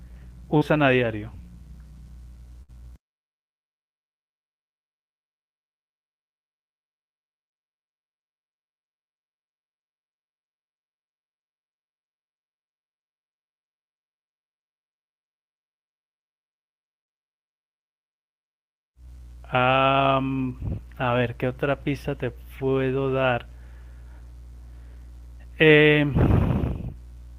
usan a diario. Am, a ver, ¿qué otra pista te puedo dar? Eh,